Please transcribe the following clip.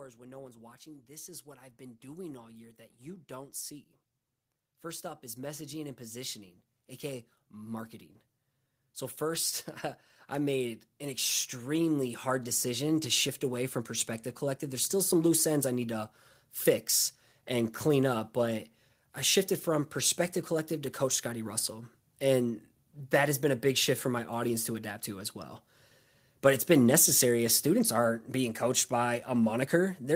when no one's watching, this is what I've been doing all year that you don't see. First up is messaging and positioning, aka marketing. So, first, I made an extremely hard decision to shift away from Perspective Collective. There's still some loose ends I need to fix and clean up, but I shifted from Perspective Collective to Coach Scotty Russell. And that has been a big shift for my audience to adapt to as well. But it's been necessary as students aren't being coached by a moniker, they're